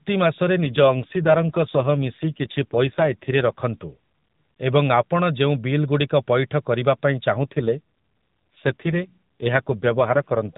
ମାସରେ ନିଜ ଅଂଶୀଦାରଙ୍କ ସହ ମିଶି କିଛି ପଇସା ଏଥିରେ ରଖନ୍ତୁ, ଏବଂ ଆପଣ ଯେଉଁ ବିଲ୍‌ଗୁଡ଼ିକ ପଇଠ କରିବାପାଇଁ ଚାହୁଁଥିଲେ ସେଥିରେ ଏହାକୁ ବ୍ୟବହାର କରନ୍ତୁ